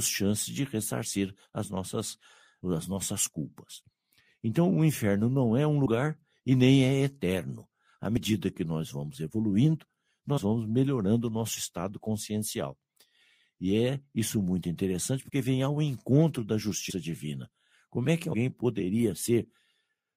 chance de ressarcir as nossas, as nossas culpas. Então, o inferno não é um lugar e nem é eterno. À medida que nós vamos evoluindo, nós vamos melhorando o nosso estado consciencial. E é isso muito interessante porque vem ao encontro da justiça divina. Como é que alguém poderia ser